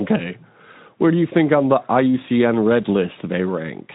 Okay. Where do you think on the IUCN red list they rank?